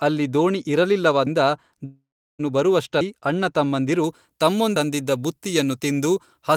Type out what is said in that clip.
ಅಲ್ಲಿ ದೋಣಿ ಇರಲಿಲ್ಲವಾದ್ದರಿಂದ ಬರುವಷ್ಟರಲ್ಲಿ ಅಣ್ಣ ತಮ್ಮಂದಿರು ತಮ್ಮೊಂದಿಗೆ ತಂದಿದ್ದ ಬುತ್ತಿಯನ್ನು ತಿಂದು ಹಸಿವೆಯನ್ನು